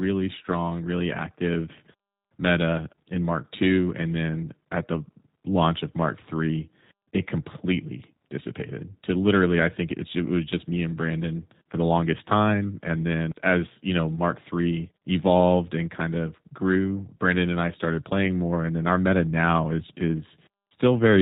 really strong, really active meta in Mark two, and then at the launch of Mark three, it completely dissipated to literally I think it, was just me and Brandon for the longest time, and then as you know, Mark three evolved and kind of grew. Brandon and I started playing more, and then our meta now is is still very